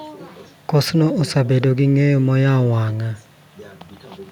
Kosno osebedo gi ng�eyo ma oyawo wang�a.